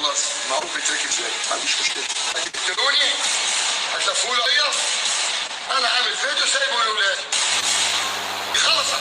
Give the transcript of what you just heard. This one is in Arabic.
خلاص معروف بيتركب ازاي ما عنديش مشكله هتقتلوني طيب، هتلفوا لي قضيه انا عامل فيديو سايبه لاولادي هيخلص